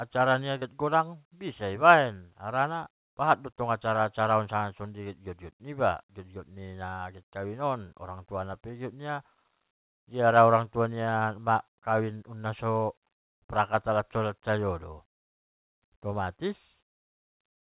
ulangmate e.